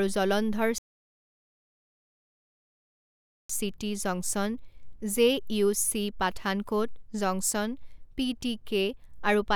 R Jalandhar city junction J U C Pathankot junction P T K আৰু